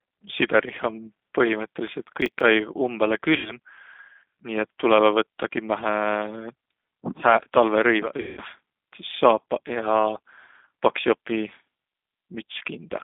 Siberih om põhimõttelidselt kõikaig umbõlõ külm. Nii, et tulõvaq võtta kimmähe hääq talvõrõivaq üteh, et sis saapaq ja paks jopi, müts, kindaq,